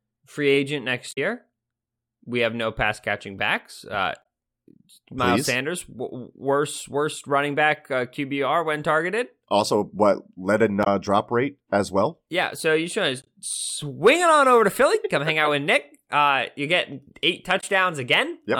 free agent next year. We have no pass catching backs. Uh, Miles Please. Sanders, w- worst worst running back uh, QBR when targeted. Also, what led in uh, drop rate as well. Yeah, so you should swing it on over to Philly. Come hang out with Nick. Uh, you get eight touchdowns again